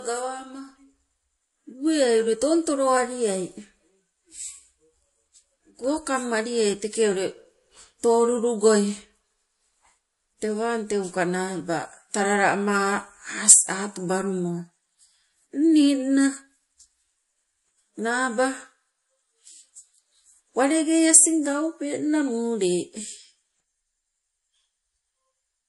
gawama uweai ule tontolo waliai, go kam maliai ule teke ule tolulu goi tewang teuka naaba talala ama aasi atubalumo. Eng ninna naaba walengei asing gaupenna muule,